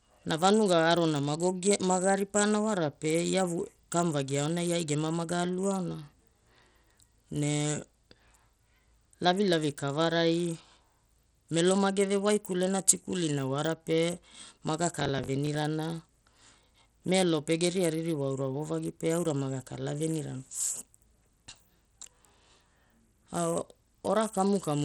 Na vanuga arona mago giaana maga ripaana wara pe iavu kamuvagi aonai ai gema maga aluaona. Ne lavilavi kavarai melo mageve waikulena tikulina wara pe maga kalavenirana. Melo pe geria ririwa aura voovagi pe aura maga kalavenirana. Ora kamukamu